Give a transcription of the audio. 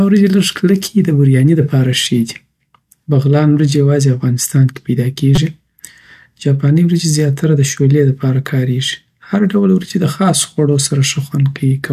وریجی لږ کلک وي، د بریاني لپاره ښه دي. دبغلان وریجی یوازی افغانستان کی پیداکیږی جاپاني وریجی زیاتره د شولی لپاره کاریږی هر ډول وریجی د خاصو خوړو سره ښه خوند کوي، که